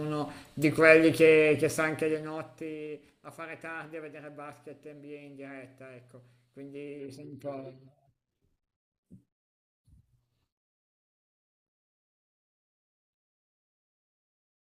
uno di quelli che, che sta anche le notti a fare tardi a vedere basket NBA in diretta, ecco, quindi sono un po'...